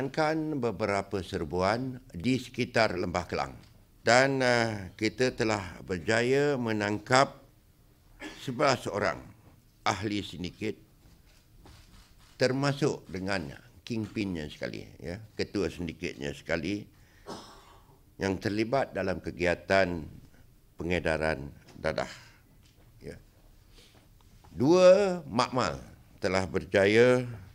menjalankan beberapa serbuan di sekitar Lembah Kelang dan uh, kita telah berjaya menangkap 11 orang ahli sindiket termasuk dengan kingpinnya sekali ya ketua sindiketnya sekali yang terlibat dalam kegiatan pengedaran dadah dua makmal telah berjaya